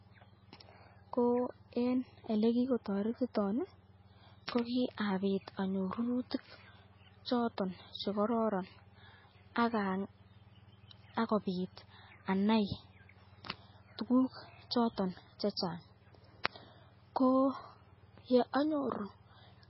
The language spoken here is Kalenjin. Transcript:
Ko en ele kigotoretiton ko kiabit anyoru rurutik choton che kororon ak kobit anai tuguk choton che chang. Ko ye anyoru